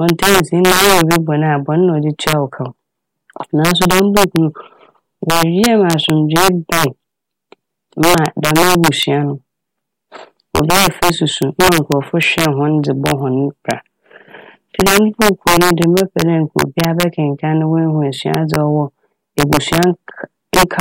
ɔnntaa nnsi. Ndɛ eyɛ obi bɔn kaw a bɔn na ɔdze tua wo kaw. Naaso dɛm buukuu no dze wowie n' asomdwee bae ma dɛm ebusua no wɔbɛyɛɛ fasusu ma nkorɔfo hwɛɛ hɔn dze bɔɔ hɔn bra. Ntsi dɛm buukuu ne de mɛpɛ dɛ nkɛ obiara bɛkenkan na woehu esuadze a ɔwɔ mu ebusua nka-